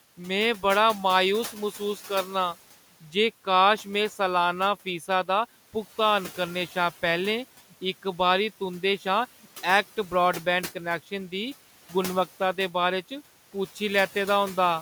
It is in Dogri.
में बड़ा मायूस मसूस करनां जे काश में सलाना फीसा दा भुगतान करने शा पैह्‌लें इक बारी तुंʼदे शा ऐक्ट ब्रॉडबैंड कनैक्शन दी गुणवत्ता दे बारे च पुच्छी लैते दा होंदा।